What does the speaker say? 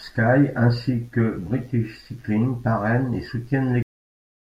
Sky, ainsi que British Cycling parrainent et soutiennent